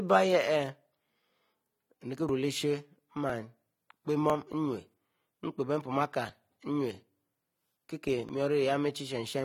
lebiyie. emrik erio-lesha. ema be pume bikika emwn kiker moue ayie me ayie me echue sharasha